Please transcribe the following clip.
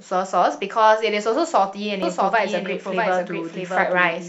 soya sauce because it is also salty and it provides a great flavour to the fried rice